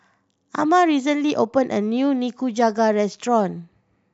Ama recently opened a new Nikujaga restaurant